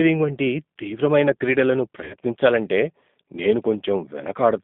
వంటి తీవ్రమైన క్రీడలను ప్రయత్నించాలంటే నేను కొంచెం వెనుకాడతాను.